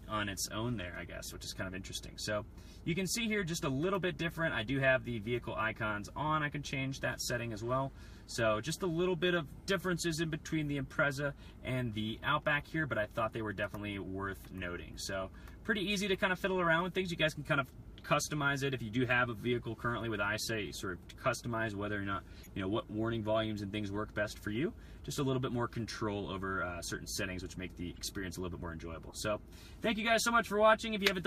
on its own there, I guess, which is kind of interesting. So you can see here just a little bit different. I do have the vehicle icons on. I can change that setting as well. So just a little bit of differences in between the Impreza and the Outback here, but I thought they were definitely worth noting. So pretty easy to kind of fiddle around with things. You guys can kind of customize it if you do have a vehicle currently with EyeSight, sort of customize whether or not, you know, what warning volumes and things work best for you. Just a little bit more control over uh, certain settings, which make the experience a little bit more enjoyable. So thank you guys so much for watching. If you haven't